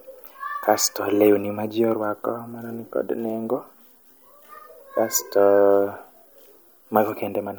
asto lewni ma jii oruako nikod nengo asto, mago kende ema